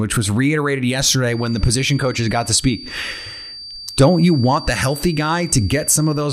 which was reiterated yesterday when the position coaches got to speak, don't you want the healthy guy to get some of those